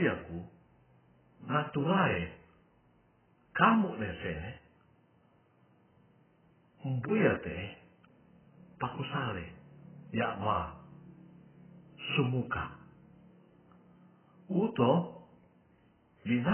natulae kamunesene mbuyate'e pakusale ya'ma sumuka wuto